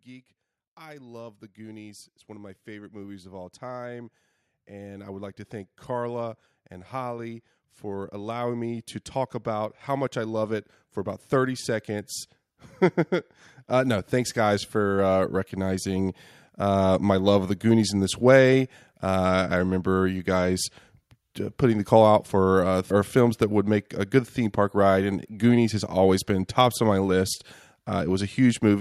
Geek. I love the Goonies. It's one of my favorite movies of all time. And I would like to thank Carla and Holly for allowing me to talk about how much I love it for about 30 seconds. uh, no, thanks, guys, for uh, recognizing uh, my love of the Goonies in this way. Uh, I remember you guys uh, putting the call out for uh, for films that would make a good theme park ride, and Goonies has always been tops on my list. Uh, it was a huge movie